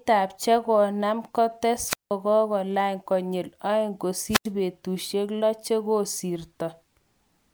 tab chekonam, kates, kokalany konyil aeng kosir betushek lo chekosirto.